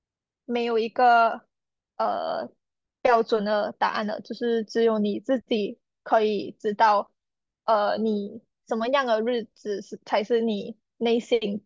没有一个呃标准的答案的，就是只有你自己可以知道，呃，你什么样的日子是才是你内心